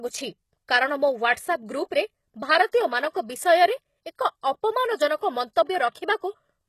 ଲାଗୁଛି, କାରଣ ମୋ ହ୍ୱାଟ୍ସ୍ଆପ୍ ଗ୍ରୁପରେ ଭାରତୀୟମାନଙ୍କ ବିଷୟରେ ଏକ ଅପମାନଜନକ ମନ୍ତବ୍ୟ ରଖିବାକୁ